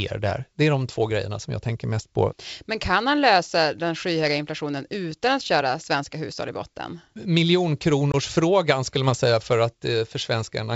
mer där? Det är de två grejerna som jag tänker mest på. Men kan han lösa den skyhöga inflationen utan att köra svenska hushåll i botten? Miljonkronors frågan skulle man säga för att eh, försvenska en